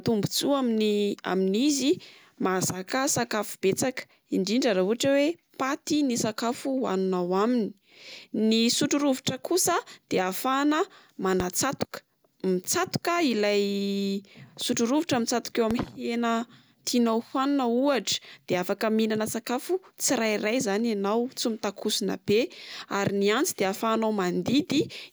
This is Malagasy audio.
tombotsoa amin'ny amin'izy mahazaka sakafo betsaka indrindra raha ohatra oe paty ny sakafo hoaninao aminy. Ny sotro rovitra kosa de ahafahana manatsatoka mitsatoka ilay sotro rovitra mitsatoka eo amin'ny hena tianao hoanina ohatra de afaka mihinana sakafo tsirairay zany ianao tsy mitakosona be, ary ny antsy de ahafahanao mandidy